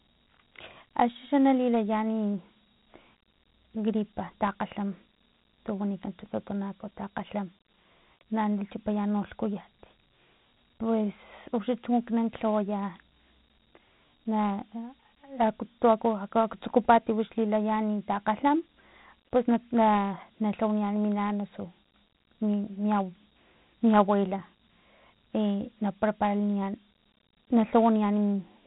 Axi xa nalilayan gripa takgalham tu wanikan xa totonaco takgalham na na chipayan no lhkuyat pues tuxa ekinan lhawaya na tu aku aktsukupat wix lilayan talgalham pus na na nalhawaniyan mi nana osu mi abu mi abuela e na prepararliniyan na lhawaniyan